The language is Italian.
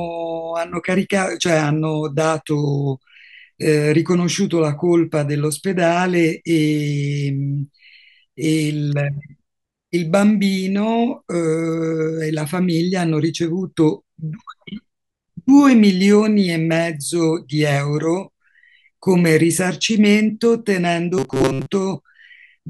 hanno caricato, cioè hanno dato eh, riconosciuto la colpa dell'ospedale e, e il, il bambino eh, e la famiglia hanno ricevuto 2 milioni e mezzo di euro come risarcimento, tenendo conto